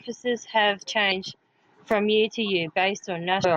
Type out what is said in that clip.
emphases have changed from year to year based on national